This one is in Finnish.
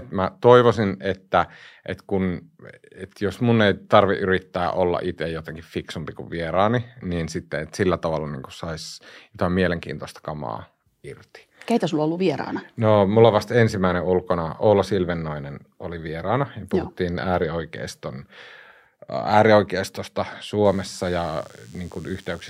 että mä toivoisin, että, että, kun, että jos mun ei tarvi yrittää olla itse jotenkin fiksumpi kuin vieraani, niin sitten että sillä tavalla niin saisi jotain mielenkiintoista kamaa irti. Keitä sulla on ollut vieraana? No, mulla vasta ensimmäinen ulkona. Oula Silvennoinen oli vieraana. Ja puhuttiin Joo. äärioikeiston äärioikeistosta Suomessa ja niin kuin yhteyksistä